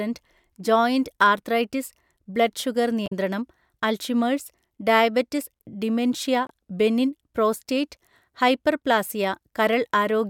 സിഡന്റ് joint arthritis blood sugar നിയന്ത്രണം Alzheimer's diabetes dementia benign prostate hyperplasia കരൾ ആരോഗ്യം